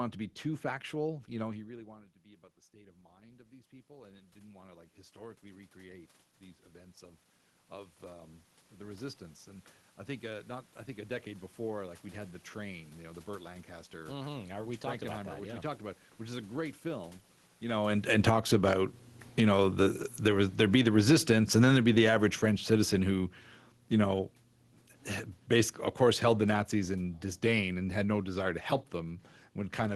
want it to be too factual. You know, he really wanted to be about the state of mind of these people, and didn't want to like historically recreate these events of of um, the resistance. And I think uh, not I think a decade before, like we'd had the train, you know, the Burt Lancaster, mm-hmm. we talked about that, yeah. which we talked about, which is a great film you know, and, and talks about, you know, the there was there'd be the resistance, and then there'd be the average French citizen who, you know, basically, of course, held the Nazis in disdain and had no desire to help them. Would kind